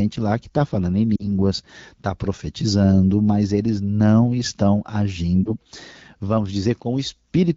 gente lá que está falando em línguas, está profetizando, mas eles não estão agindo, vamos dizer, com espiritualidade,